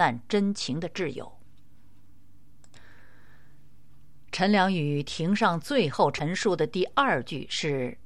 难真情的挚友。陈良宇庭上最后陈述的第二句是